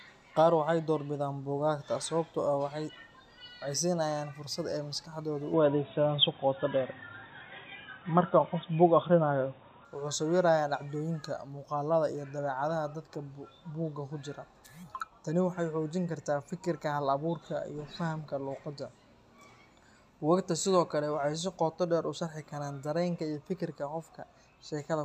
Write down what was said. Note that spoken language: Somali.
Qaar waxay doorbidaan buugaagta sababtoo ah waxay siinayaan fursad ay maskaxdooda u adeegsadaan si qoto dheer. Marka qof buug akhrinayo, wuxuu sawirayaa dhacdooyinka, muuqaalada, iyo dabeecadaha dadka buugga ku jira. Tani waxay xoojin kartaa fikirka hal-abuurka ah iyo fahamka luqadda. Buugaagta sidoo kale waxay si qoto dheer u sharxi karaan dareenka iyo fikirka qofka sheekada